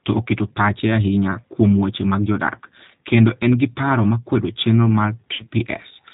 to oketo pache ahinya kuom weche mag jodak, kendo en gi paro ma kwedo chenro mar TPS,